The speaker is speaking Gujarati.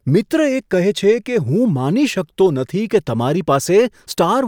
મિત્ર એક કહે છે કે, હું માની શકતો નથી કે તમારી પાસે સ્ટાર